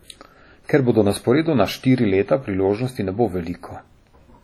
Ker bodo na sporedu na štiri leta, priložnosti ne bo veliko.